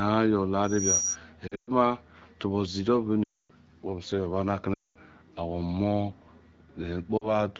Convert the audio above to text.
mieno erema tubu zidedoneyoo